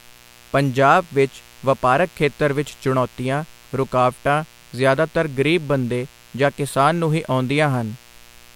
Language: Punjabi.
ਪੰਜਾਬ ਵਿੱਚ ਵਪਾਰਕ ਖੇਤਰ ਵਿੱਚ ਚੁਣੌਤੀਆਂ, ਰੁਕਾਵਟਾਂ ਜ਼ਿਆਦਾਤਰ ਗਰੀਬ ਬੰਦੇ ਜਾਂ ਕਿਸਾਨ ਨੂੰ ਹੀ ਆਉਂਦੀਆਂ ਹਨ।